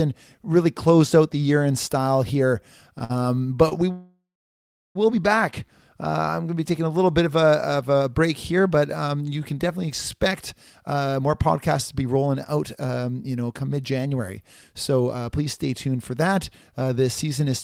Really closed out the year in style here, um, but we will be back. Uh, I'm going to be taking a little bit of a, of a break here, but um, you can definitely expect uh, more podcasts to be rolling out, um, you know, come mid January. So uh, please stay tuned for that. Uh, this season is